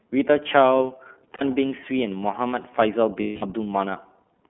Rita Chao Tan Beng Swee and Muhamad Faisal Abdul Manap